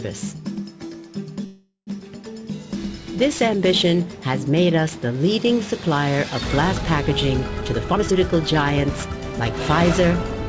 service. This ambition has made us the leading supplier of glass packaging to the pharmaceutical giants like Pfizer,